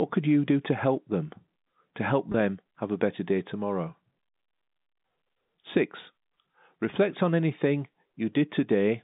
What could you do to help them, to help them have a better day tomorrow? 6. Reflect on anything you did today